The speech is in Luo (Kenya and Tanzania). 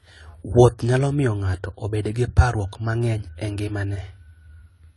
Wuoth nyalo miyo ng'ato obed gi parruok mang'eny e ngimane.